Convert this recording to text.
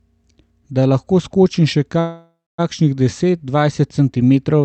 Da lahko skočim še kakšnih deset, dvajset centimetrov